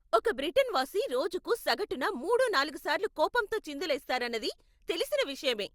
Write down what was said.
ఒక బ్రిటన్ వాసి రోజుకు సగటున మూడు, నాలుగు సార్లు కోపంతో చిందులేస్తారన్నది తెలిసిన విషయమే.